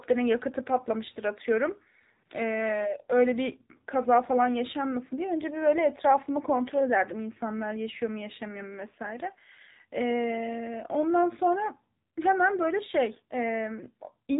helikopterin yakıtı patlamıştır atıyorum. Ee, öyle bir kaza falan yaşanmasın diye önce bir böyle etrafımı kontrol ederdim. İnsanlar yaşıyor mu yaşamıyor mu vesaire. Ee, ondan sonra hemen böyle şey e,